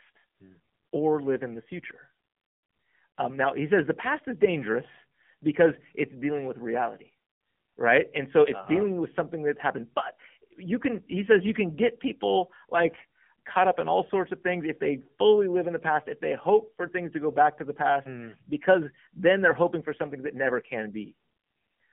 Hmm or live in the future. Um, now, he says the past is dangerous because it's dealing with reality, right? And so it's uh-huh. dealing with something that's happened. But you can, he says, you can get people like caught up in all sorts of things if they fully live in the past, if they hope for things to go back to the past, mm. because then they're hoping for something that never can be.